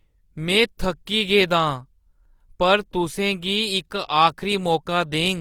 में थक्की गेदा आं पर तुसें गी इक आखरी मौका देङ।